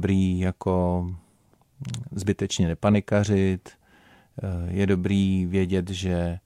dobrý jako zbytečně nepanikařit, je dobrý vědět, že,